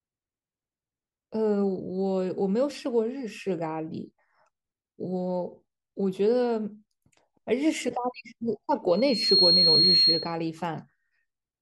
呃，我我没有试过日式咖喱，我我觉得呃日式咖喱是在国内吃过那种日式咖喱饭，